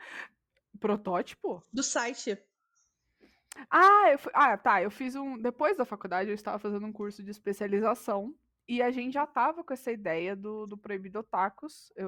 Protótipo? Do site. Ah, eu fui, ah, tá. Eu fiz um. Depois da faculdade, eu estava fazendo um curso de especialização. E a gente já estava com essa ideia do, do Proibido tacos Eu,